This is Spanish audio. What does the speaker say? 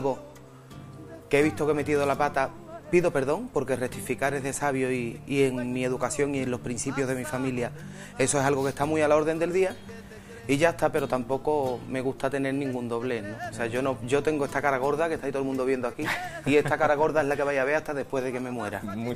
algo que he visto que he metido la pata, pido perdón, porque rectificar es de sabio y, y en mi educación y en los principios de mi familia, eso es algo que está muy a la orden del día y ya está, pero tampoco me gusta tener ningún doble, ¿no? O sea, yo, no, yo tengo esta cara gorda que está ahí todo el mundo viendo aquí y esta cara gorda es la que vaya a ver hasta después de que me muera. Mucho